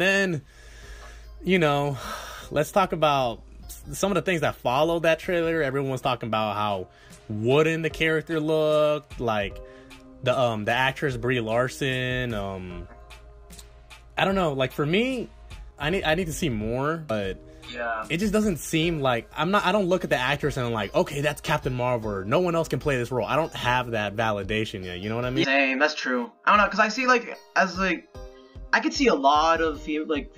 then, you know, let's talk about some of the things that followed that trailer. Everyone's talking about how wooden the character looked, like the um the actress Brie Larson. Um, I don't know. Like for me, I need I need to see more, but yeah. It just doesn't seem like I'm not. I don't look at the actress and I'm like, okay, that's Captain Marvel. Or, no one else can play this role. I don't have that validation yet. You know what I mean? same. That's true. I don't know because I see like as like I could see a lot of like